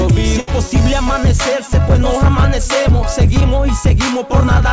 yo vivo. Si es posible amanecerse, pues nos amanecemos, seguimos y seguimos, por nada